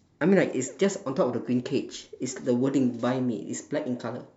I mean like it's just on top of the green cage it's the wording buy me it's black in colour